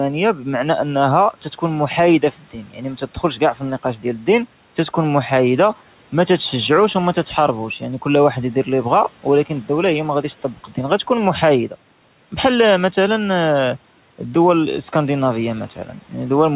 العلمانيه بمعنى انها تتكون محايده في الدين يعني ما تدخلش كاع في النقاش ديال الدين تتكون محايده ما تتشجعوش وما تتحاربوش يعني كل واحد يدير اللي يبغى ولكن الدوله هي ما غاديش تطبق الدين غتكون محايده بحال مثلا الدول الاسكندنافيه مثلا يعني دول